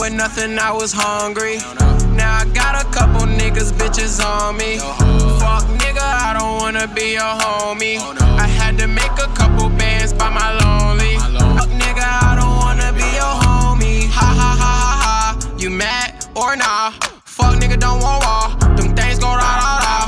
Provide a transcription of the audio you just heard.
with nothing, I was hungry. Now I got a couple niggas, bitches on me. Fuck nigga, I don't wanna be your homie. Oh, I had to make a couple by my lonely. Fuck nigga, I don't wanna be your homie. Ha ha ha ha ha. You mad or nah? Fuck nigga, don't want war. Them things go rah rah